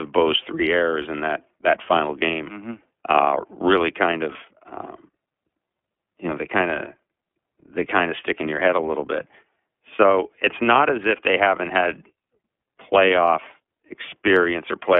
of Bo's three errors in that that final game mm-hmm. uh, really kind of um, you know they kind of they kind of stick in your head a little bit. So it's not as if they haven't had playoff experience or playoff